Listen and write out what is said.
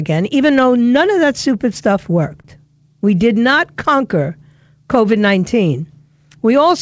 again, even though none of that stupid stuff worked. We did not conquer COVID 19. We also